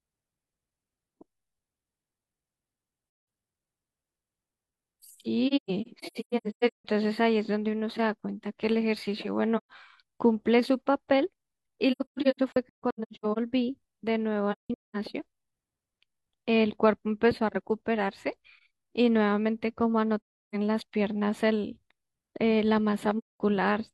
sí, sí, en serio. Entonces ahí es donde uno se da cuenta que el ejercicio, bueno, cumple su papel. Y lo curioso fue que cuando yo volví de nuevo al gimnasio, el cuerpo empezó a recuperarse y nuevamente como anotarse en las piernas el, eh, la masa muscular,